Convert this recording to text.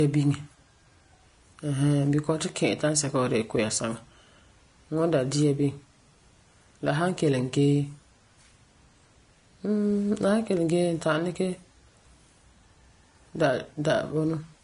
biŋe ãa haa. Because tu n ki'iri sansɛka wa de kua saŋa. La kelum gee, mm, a san kelum gee n ta'am dikɛ da da bunɔ